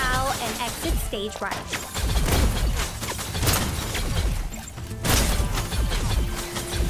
bow and exit stage right.